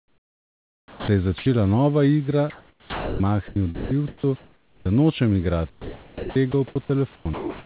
Ko se je začela nova igra, odmahnil delivcu, da nočem igrati, in segel po telefonu.